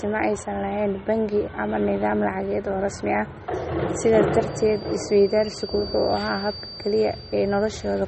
ma aysan lahayn bangiyo ama nidaam lacageed oo rasmi ah, sidaas darteed isweydaarsigu wuxuu ahaa habka kaliya ee noloshooda